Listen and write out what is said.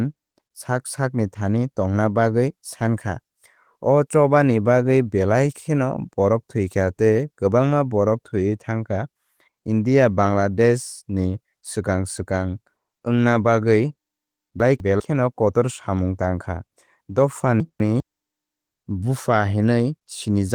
sak sakni thani tongna bagwi sankha. O chobani bagwi belai kheno borok thwikha tei kwbangma borok thwiwi thangkha India Bangladesh ni swkang swkang wngna bagwi belai kheno kotor samung tangkha. Dophani bupha hwnwi sinijaknai